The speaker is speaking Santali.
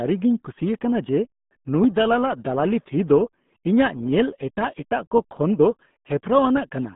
ᱥᱟᱹᱨᱤᱜᱤᱧ ᱠᱩᱥᱤ ᱟᱠᱟᱱᱟ ᱡᱮ ᱱᱩᱭ ᱫᱟᱞᱟᱞᱟᱜ ᱫᱟᱞᱟᱞᱤ ᱯᱷᱤ ᱫᱚ ᱤᱧᱟᱹᱜ ᱧᱮᱞ ᱮᱴᱟᱜ ᱮᱴᱟᱜ ᱠᱚ ᱠᱷᱚᱱᱫᱚ ᱦᱮᱯᱨᱟᱣ ᱟᱱᱟᱜ ᱠᱟᱱᱟ ᱾